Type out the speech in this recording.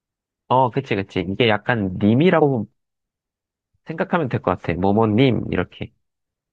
어, 그치, 그치. 이게 약간 님이라고 생각하면 될 것 같아. 뭐뭐님 이렇게.